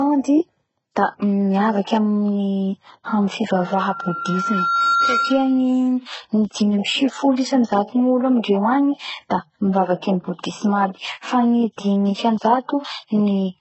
thailande da miavaky amin ny amin ny Fivavaha Boudisme satria ny dimy amby sivy folo isanjato gnolo amindreo agny da mivavaky amin ny Boudisme aby fa ny dimy isanjato ny